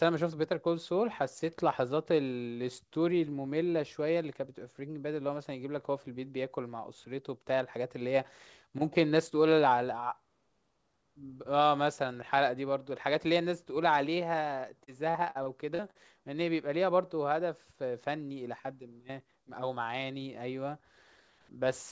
أنا لما شفت بيتر كول سول حسيت لحظات ال- الستوري المملة شوية اللي كانت بتبقى في بريكنج باد اللي هو مثلا يجيب لك هو في البيت بياكل مع أسرته بتاع الحاجات اللي هي ممكن الناس تقول على اه مثلا الحلقة دي برضو الحاجات اللي هي الناس تقول عليها تزهق أو كده لأن هي بيبقى ليها برضو هدف فني إلى حد ما أو معاني أيوه بس